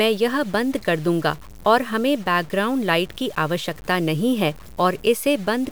मैं यह बंद कर दूंगा और हमें बैकग्राउंड लाइट की आवश्यकता नहीं है और इसे बंद